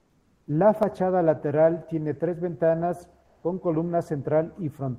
La fachada lateral tiene tres ventanas con columna central y frontón.